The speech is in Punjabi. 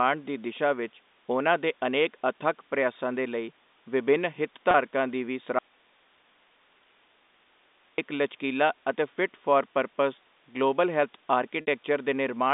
ਦੀ ਦਿਸ਼ਾ ਵਿੱਚ ਉਨ੍ਹਾਂ ਦੇ ਅਨੇਕ ਅਥੱਕ ਪ੍ਰਯਾਸਾਂ ਦੇ ਲਈ ਵਿਭਿੰਨ ਹਿਤਧਾਰਕਾਂ ਦੀ ਵੀ ਸਰਾਹਨਾ ਇੱਕ ਲਚਕੀਲਾ ਅਤੇ fit for purpose global health architecture ਦੇ ਨਿਰਮਾਣ